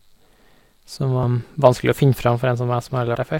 Som var vanskelig å finne fram for en som meg som aldri vært der før.